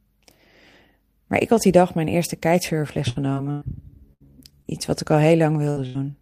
Maar ik had die dag mijn eerste kitesurfles genomen. Iets wat ik al heel lang wilde doen.